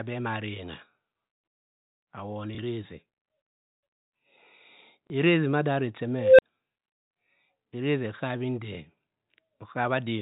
chibe marengha awon erezi e. erezi mada areh che meh. erezi ekhabhi enden. okhabha adem